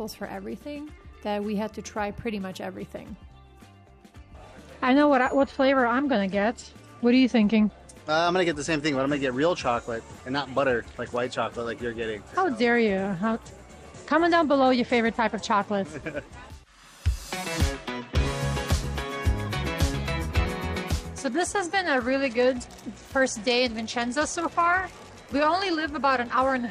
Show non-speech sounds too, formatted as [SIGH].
for everything that we had to try pretty much everything. I know what what flavor I'm gonna get. What are you thinking? Uh, I'm gonna get the same thing, but I'm gonna get real chocolate and not butter, like white chocolate, like you're getting. How so. dare you? How... Comment down below your favorite type of chocolate. [LAUGHS] so this has been a really good first day in Vicenza so far. We only live about an hour and a